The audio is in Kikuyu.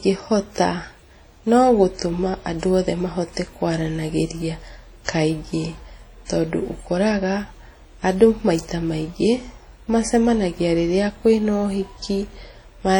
ingĩhota nogũtũma andũ othe mahote kwaranagĩria kaingĩ. Tondũ ũkoraga andũ maita maingĩ macamanagia rĩrĩa kwĩ na ũhiki,